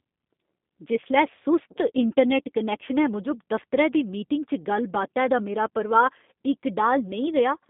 जिसलै सुस्त इंटरनैट्ट कनैक्शनै मूजब दफतरै दी मीटिंगा च गल्ल बातै दा मेरा प्रवाह् इकडाल नेईं रेहा